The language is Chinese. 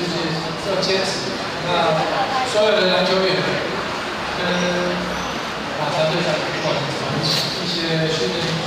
就是要坚持，那所有的篮球员跟。不管长期一些训练，